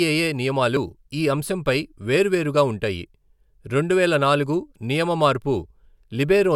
నియమాలు ఈ అంశంపై వేర్వేరుగా ఉంటాయి, రెండువేల నాలుగు నియమ మార్పు లిబేరోని